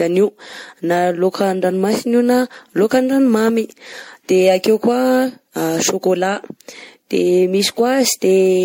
an'io na laoka an-dranomasina io na laoka an-dranomamy, de akeo koà saokaola, de misy koà tsy de